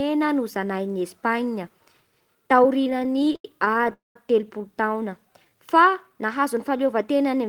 nozanahin'i Espagne taorian'ny ady telopolo taogna fa nahazo ny fahaleovan-tenany